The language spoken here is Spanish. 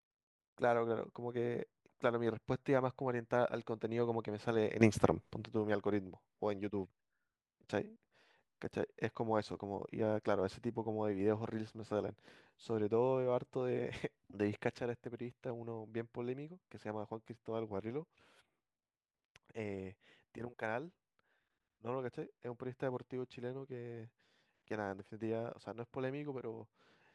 Claro, claro, como que, claro, mi respuesta iba más como orientada al contenido como que me sale en Instagram, ponte tú mi algoritmo, o en YouTube, ¿cachai? ¿Cachai? Es como eso, como, ya, claro, ese tipo como de videos o reels me salen. Sobre todo veo harto de, de discachar a este periodista, uno bien polémico, que se llama Juan Cristóbal Guarrilo. eh, tiene un canal No lo cachai, es un periodista deportivo chileno que, que nada, en definitiva, o sea, no es polémico, pero